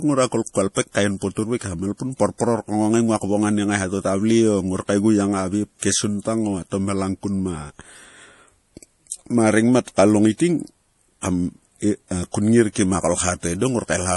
ngora kol kua ipek kaen poturvik he, kmelpun kporpor kngongae. ngua kvoking a ne ngaeha to ta vle o-ngor kaeguyang a veep ke suntang o-a tomhelang kyn ma rengmat kalo ngaiting. kam kungri kim a kolkha to edo ngor kaelha